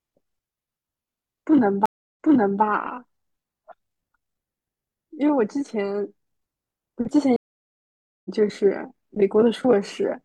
不能吧？因为我之前我之前就是美国的硕士，